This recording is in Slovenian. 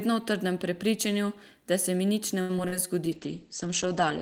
vedno v trdnem prepričanju, da se mi nič ne more zgoditi, sem šel dalje.